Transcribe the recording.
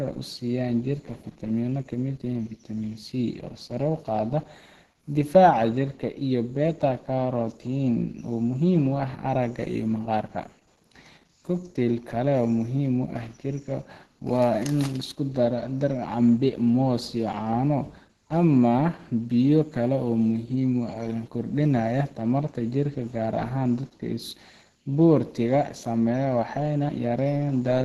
ah usiyaan jirka fitamina kamiyahiin vitamin C oo sare uqaade difaaca jirka iyo beta carotene oo muhiim uah araga iyo maqaarka. Cocktail kale oo muhiim uah jirka waan in liskudara canbe moos iyo caan ama biyo kale oo muhiim uah kordinaya tamarta jirka gaar ahaan dadka isbortiga saameeya waxeyna yareyaan